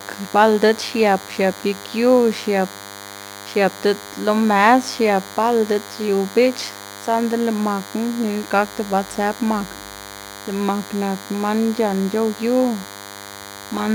bal diꞌt xiep xiep gik yu xiep, xiep diꞌt lo mes xiep bal diꞌt yu biꞌch, saꞌnda lëꞌ makna nika gakda ba tsëp mak, lëꞌ mak nak man c̲h̲an c̲h̲ow yu, man